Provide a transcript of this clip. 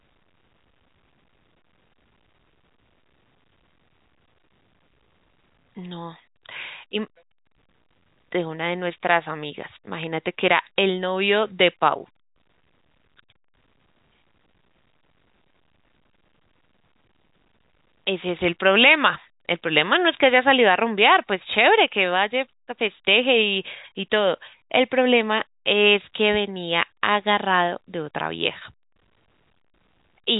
No, im- de una de nuestras amigas. Imagínate que era el novio de Pau. Ese es el problema. El problema no es que haya salido a rumbear, pues chévere, que vaya, festeje y, y todo. El problema es que venía agarrado de otra vieja.